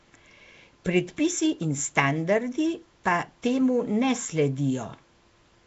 Predpisi in standardi pa temu ne sledijo.